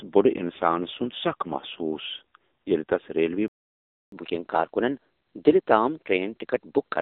بُڈٕ انسان سُنٛد سخ محسوس ییٚلہ تس ریلوے بکنگ کارکُنن دلہ تام ٹرٛین ٹکٹ بک